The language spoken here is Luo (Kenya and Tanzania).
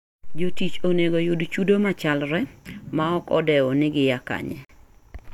Jotich onego oyud chudo machalre ma ok odewo ni gia kanye.